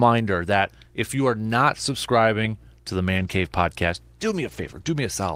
reminder that if you are not subscribing to the Man Cave podcast, do me a favor, do me a solid,